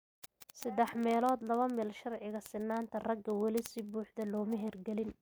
Saddex meelood laba meel sharciga sinnaanta ragga weli si buuxda looma hirgelin.